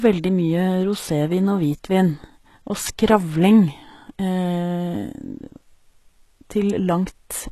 veldig mye rosévin og hvitvin og skravling til langt